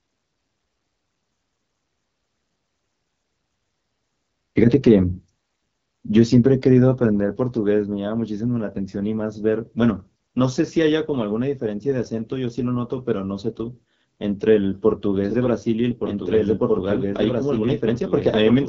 Fíjate que Yo siempre he querido aprender portugués, me llama muchísimo la atención y más ver, bueno, no sé si haya como alguna diferencia de acento, yo sí lo noto, pero no sé tú, entre el portugués de Brasil y el portugués de Portugal, ¿hay como alguna diferencia? Porque a mí me